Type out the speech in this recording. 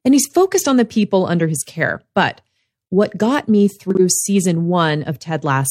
and he's focused on the people under his care. But what got me through season one of Ted